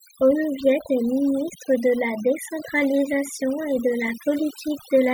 Onouviet est ministre de la Décentralisation et de la Politique de la